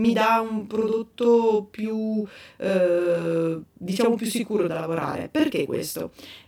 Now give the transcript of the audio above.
mi dà un prodotto più... Eh, diciamo più sicuro da lavorare. Perché questo?